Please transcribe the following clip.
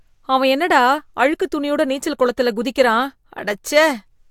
அவன் என்னடா அழுக்கு துணியோட நீச்சல் குளத்துல குதிக்கிறான், அடச்சே.